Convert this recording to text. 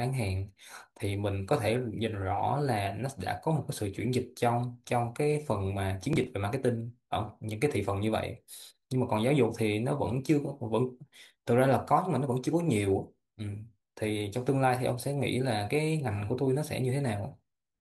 bán hàng thì mình có thể nhìn rõ là nó đã có một cái sự chuyển dịch trong trong cái phần mà chiến dịch về marketing ở những cái thị phần như vậy nhưng mà còn giáo dục thì nó vẫn chưa có- vẫn thực ra là có nhưng mà nó vẫn chưa có nhiều ừ. thì trong tương lai thì ông sẽ nghĩ là cái ngành của tôi nó sẽ như thế nào